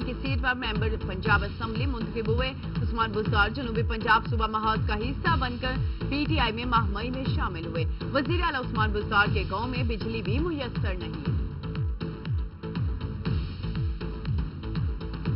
کی سیٹ پر member Punjab assembly منتخب ہوئے عثمان بزدار جنوبی پنجاب صوبہ محاذ کا حصہ بن کر پی ٹی آئی میں ماہ مئی میں شامل ہوئے وزیر اعلی عثمان بزدار کے گاؤں میں بجلی بھی میسر نہیں